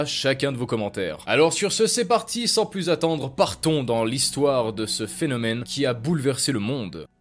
à chacun de vos commentaires. Alors sur ce c'est parti, sans plus attendre, partons dans l'histoire de ce phénomène qui a bouleversé le monde.